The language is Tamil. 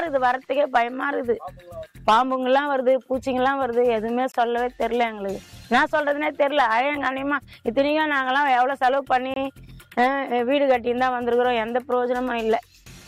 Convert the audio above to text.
இருக்குது வரத்துக்கே பயமாக இருக்குது பாம்புங்கெல்லாம் வருது பூச்சிங்கெல்லாம் வருது எதுவுமே சொல்லவே தெரில எங்களுக்கு என்ன தெரியல தெரில அழியங்காலியமாக இத்தனையும் நாங்களாம் எவ்வளவு செலவு பண்ணி வீடு கட்டின்னு தான் வந்திருக்கிறோம் எந்த பிரயோஜனமும் இல்லை